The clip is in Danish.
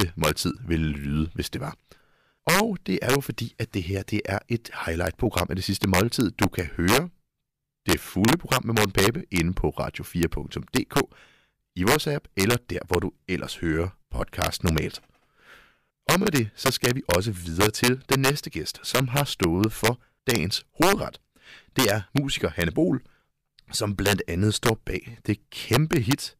måltid ville lyde, hvis det var. Og det er jo fordi, at det her det er et highlight-program af det sidste måltid. Du kan høre det fulde program med Morten Pape inde på radio4.dk, i vores app eller der, hvor du ellers hører podcast normalt. Og med det, så skal vi også videre til den næste gæst, som har stået for dagens hovedret. Det er musiker Hanne Bol, som blandt andet står bag det kæmpe hit